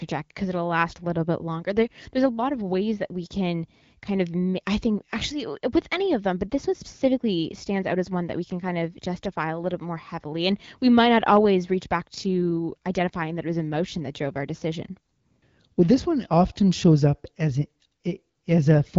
jacket because it'll last a little bit longer there, there's a lot of ways that we can kind of i think actually with any of them but this one specifically stands out as one that we can kind of justify a little bit more heavily and we might not always reach back to identifying that it was emotion that drove our decision well this one often shows up as a, as a form